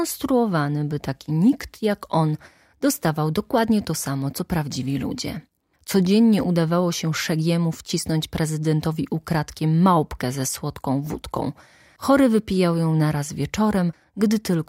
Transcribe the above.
skonstruowany, by taki nikt jak on dostawał dokładnie to samo co prawdziwi ludzie. Codziennie udawało się Szegiemu wcisnąć prezydentowi ukradkiem małpkę ze słodką wódką. Chory wypijał ją naraz wieczorem, gdy tylko